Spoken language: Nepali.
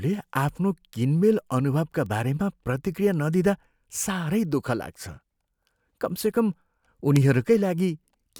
आफ्नो किनमेल अनुभवका बारेमा प्रतिक्रिया नदिँदा साह्रै दुःख लाग्छ। कमसेकम उनीहरूकै लागि